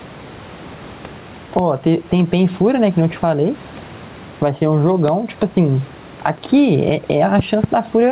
Ó, te- tem Pain e Fúria, né? Que não te falei. Vai ser um jogão, tipo assim. Aqui é, é a chance da Fúria